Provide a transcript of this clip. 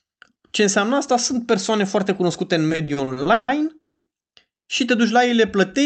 ce înseamnă asta? Sunt persoane foarte cunoscute în mediul online și te duci la ele,